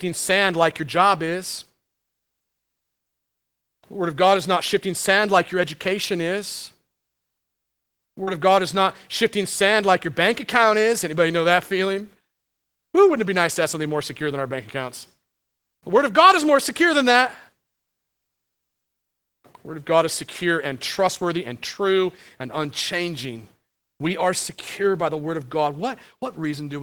sand like your job is. The word of God is not shifting sand like your education is. The word of God is not shifting sand like your bank account is. Anybody know that feeling? wouldn't it be nice to have something more secure than our bank accounts? The Word of God is more secure than that. The Word of God is secure and trustworthy and true and unchanging. We are secure by the Word of God. What, what reason do